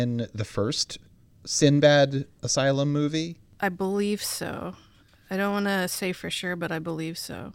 in the first Sinbad Asylum movie? I believe so. I don't want to say for sure, but I believe so.